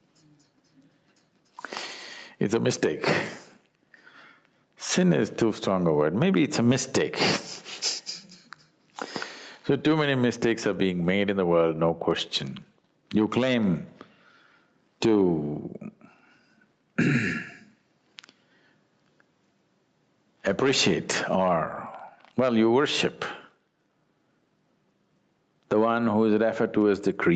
It's a mistake. Sin is too strong a word, maybe it's a mistake So too many mistakes are being made in the world, no question. You claim to appreciate or, well, you worship the one who is referred to as the